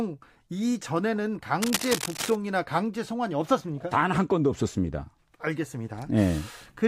이 전에는 강제 북송이나 강제 송환이 없었습니까? 단 한 건도 없었습니다. 알겠습니다. 네.